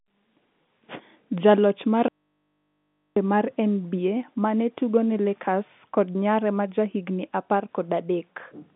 jaloch mar mar NBA mane tugo ne Lakers kod nyare majahigni apar kod adek